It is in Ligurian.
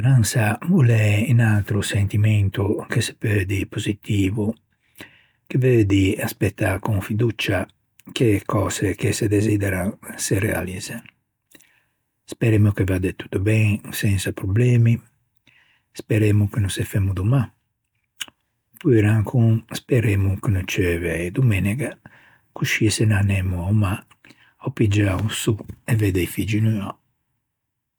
Speransa o l'é un atro sentimento che se peu dî positivo che veu dî aspëtâ con fiducia che e cöse che se desideran se realizzen. Speremmo che vadde tutto ben, sensa problemi, speremmo che no se femmo do mâ opure speremmo che no ceuve domenega coscì se n'anemmo a-o mâ à piggiâ o sô e vedde i figgi neuâ.